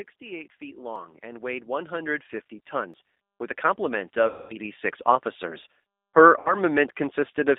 68 feet long and weighed 150 tons, with a complement of 86 officers. Her armament consisted of